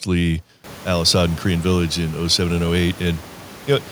mostly Al Assad and Korean Village in 07 and 08. And, you know,